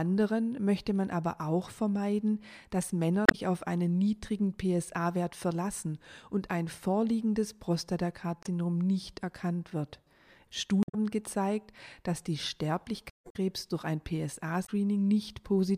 anderen möchte man aber auch vermeiden, dass Männer sich auf einen niedrigen PSA-Wert verlassen und ein vorliegendes Prostatakarzinom nicht erkannt wird. Studien haben gezeigt, dass die Sterblichkeit Prostatakrebs durch ein PSA-Screening nicht positiv